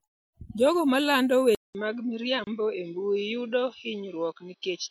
Jogo ma lando weche mag miriambo e mbui, yudo hinyruok nikech